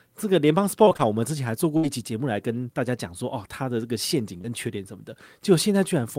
这个联邦 Sport 卡，我们之前还做过一集节目来跟大家讲说，哦，它的这个陷阱跟缺点什么的，结果现在居然风